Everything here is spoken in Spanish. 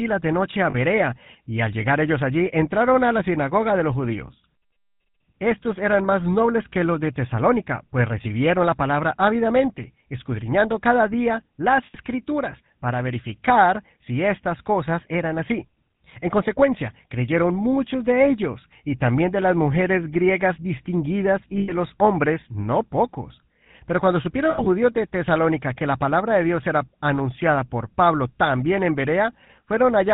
Silas de noche a Berea, y al llegar ellos allí, entraron a la sinagoga de los judíos. Estos eran más nobles que los de Tesalónica, pues recibieron la palabra ávidamente, escudriñando cada día las escrituras para verificar si estas cosas eran así. En consecuencia, creyeron muchos de ellos, y también de las mujeres griegas distinguidas y los hombres no pocos. Pero cuando supieron los judíos de Tesalónica que la palabra de Dios era anunciada por Pablo también en Berea, fueron allá